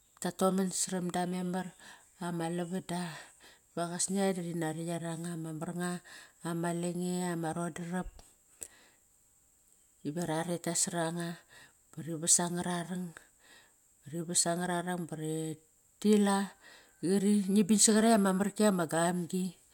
Tatoman saram da memar ama lavada va qasnia da rinari yaranga ma mar nga ama lange ama rodarap iva raret nasor anga bari vasanga rarang, ri vasangararong bri rila qari ngi ban saqarekt ama marki ama gamgi